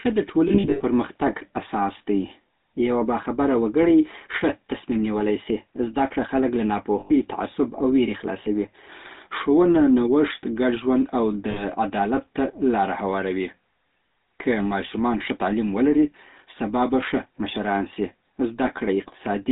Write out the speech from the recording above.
کړه د ټولنې د پرمختګ اساس دی. یو باخبره وګړی ښه تصمیم نیولی سي. زده کړه خلک له ناپوهۍ، تعصب او وېرې خلاصوي. ښوونه نوښت، ګډ ژوند او د عدالت ته لاره هواروي. که ماشومان ښه تعلیم ولري، سبا به ښه مشران شي. زده کړه اقتصادي